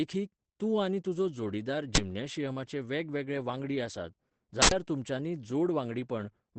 देखीक, तूं आनी तुजो जोडीदार जिम्नॅशियमाचे वेगवेगळे वांगडी आसात, जाल्यार तुमच्यांनी जोडवांगडीपण